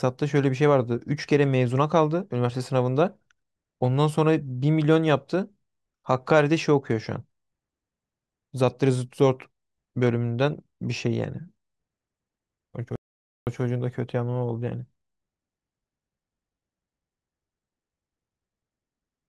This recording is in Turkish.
şöyle bir şey vardı. Üç kere mezuna kaldı üniversite sınavında. Ondan sonra bir milyon yaptı. Hakkari'de şey okuyor şu an. Zattır Zıtt Zort bölümünden bir şey yani. O çocuk. O çocuğun da kötü yanı oldu yani.